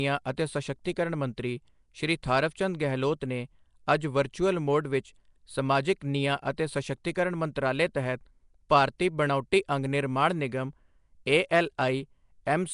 ਨਿਆਂ ਅਤੇ ਸਸ਼ਕਤੀਕਰਨ ਮੰਤਰੀ ਸ਼੍ਰੀ ਥਾਵਰਚੰਦ ਗਹਿਲੋਤ ਨੇ ਅੱਜ ਵਰਚੁਅਲ ਮੋਡ ਵਿੱਚ ਸਮਾਜਿਕ ਨਿਆਂ ਅਤੇ ਸਸ਼ਕਤੀਕਰਨ ਮੰਤਰਾਲੇ ਤਹਿਤ ਭਾਰਤੀ ਬਣਾਉਟੀ ਅੰਗ ਨਿਰਮਾਣ ਨਿਗਮ ਏਐੱਲਆਈਐੱਮਸੀਓ,